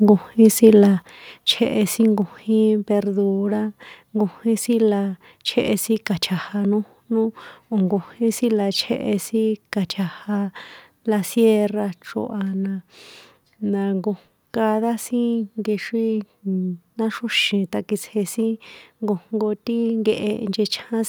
nkojín sin la chjéhe sin nkojín verdura, nkojín sin la chjéhe ka̱tja̱ja nójnó o̱ nkojín sin la chjéhe sin ka̱tja̱ja la sierra chro a na, na nkoj cada sin nkexrín náxrjóxi̱n ṭakitsje sin nkojnko ti nkehe nchechján